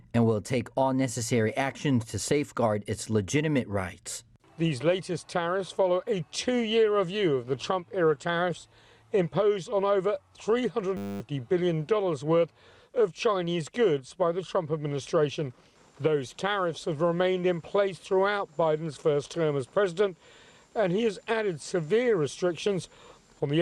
and will take all necessary actions to safeguard its legitimate rights. These latest tariffs follow a two year review of the Trump era tariffs imposed on over $350 billion worth of Chinese goods by the Trump administration. Those tariffs have remained in place throughout Biden's first term as president and he has added severe restrictions on the